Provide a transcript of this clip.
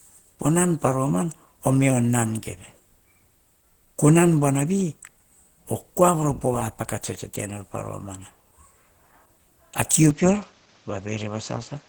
onan pa romana kora onan pa omana omio nan geve konan buanari okua voro pevapekatsue tenor paromana. Akiu peor pavere vasasa,